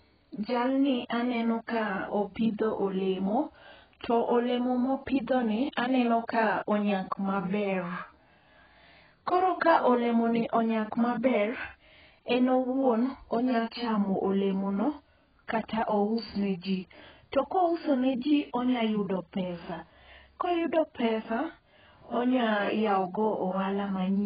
Jalni aneno ka opidho olemo to olemo mopidho ni aneno ka onyak maber. Koro ka olemo ni onyak maber eno wuon onya chamo olemono kata ous ne jii. To kouso ne jii onya yudo pesa , koyudo pesa onya yawo go ohala manyien